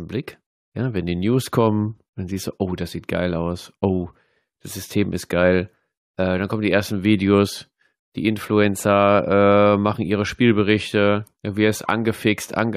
Blick. Ja, wenn die News kommen, dann siehst du, oh, das sieht geil aus. Oh, das System ist geil. Äh, dann kommen die ersten Videos. Die Influencer äh, machen ihre Spielberichte. Du es angefixt,